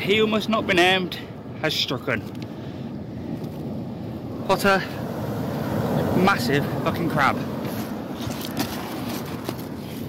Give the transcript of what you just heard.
he who must not be named has strucken. What a massive fucking crab.